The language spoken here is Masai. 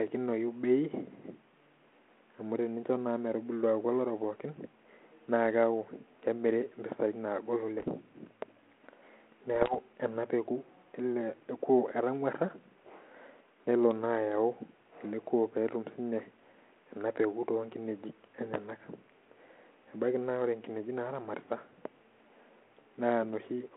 ebaikinoyi bei. amu tenicho naa metubulu aaku olorok pookin naa keeku kemiri mpisai naagol oleng. neeku ena peeku ele kuoo etanguara. nelo naa ayau ele kuoo. pee etum sii ninye ena peeku too nkineji enyenak. ebaiki naa ore nkineji naaramatita naa inoshi